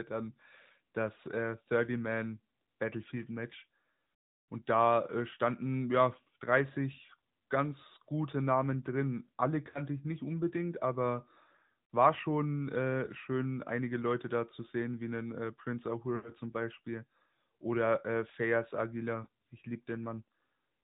dann das äh, 30-Man Battlefield Match. Und da äh, standen ja 30 ganz gute Namen drin. Alle kannte ich nicht unbedingt, aber war schon äh, schön, einige Leute da zu sehen, wie einen äh, Prince Ahura zum Beispiel oder äh, Fayas Aguila. Ich liebe den Mann.